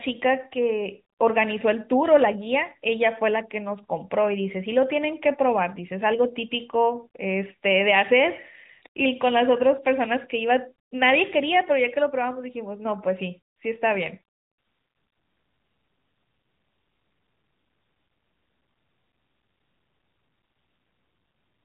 chica que organizó el tour o la guía, ella fue la que nos compró y dice, sí lo tienen que probar, dice, es algo típico este de hacer. Y con las otras personas que iba, nadie quería, pero ya que lo probamos dijimos, no, pues sí, sí está bien.